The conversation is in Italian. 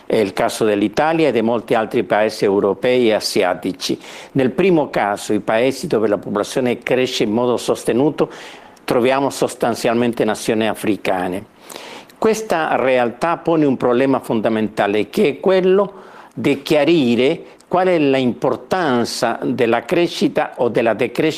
È il caso dell'Italia e di molti altri paesi europei e asiatici. Nel primo caso, i paesi dove la popolazione cresce in modo sostenuto, troviamo sostanzialmente nazioni africane. Questa realtà pone un problema fondamentale che è quello di chiarire qual è l'importanza della crescita o della decrescita